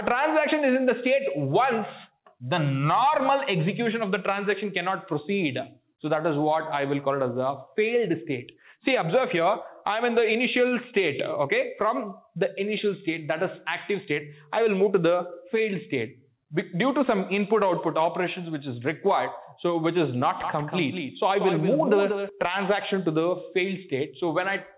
A transaction is in the state once the normal execution of the transaction cannot proceed. So that is what I will call it as a failed state. See, observe here, I'm in the initial state, okay? From the initial state, that is active state, I will move to the failed state due to some input output operations which is required so which is not complete so i will move the transaction to the failed state so when i